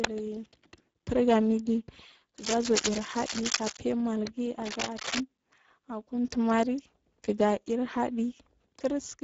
ri furgamigga zuwa ir hadi ga fey umalgi ag atum aku untumari kiha iri hedi kirsukude